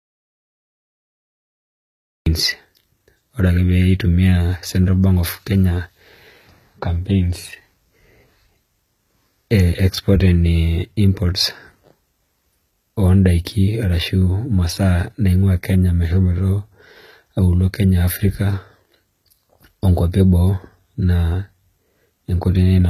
Ore ake peitumia Central Bank of Kenya campaigns e exports and imports oodaiki arashu imasaa nain'gua Kenya meshomoito aulo Kenya Africa ongwapi eboo naa enkoitoi nai